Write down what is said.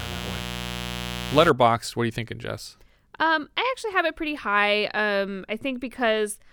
that way. Letterboxd, what are you thinking, Jess? Um, I actually have it pretty high. Um, I think because